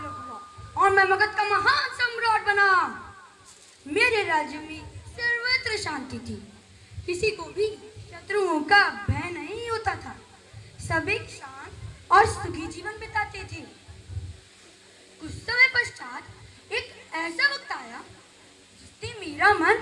हुआ और मैं मगध का महान सम्राट बना मेरे राज्य में में शांति थी किसी को भी शत्रुओं का भय नहीं होता था सब एक शांत और सुखी जीवन बिताते थे कुछ समय पश्चात एक ऐसा वक्त आया जिसने मेरा मन